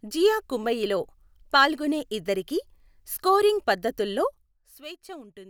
జియా కుమ్మయిలో, పాల్గొనే ఇద్దరికీ స్కోరింగ్ పద్ధతులులో స్వేచ్ఛ ఉంటుంది.